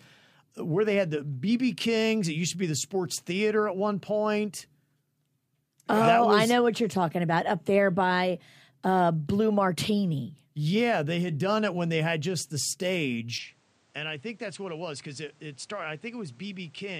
where they had the BB Kings. It used to be the Sports Theater at one point. Oh, was, I know what you're talking about up there by uh, Blue Martini. Yeah, they had done it when they had just the stage. And I think that's what it was because it, it started, I think it was BB Kings,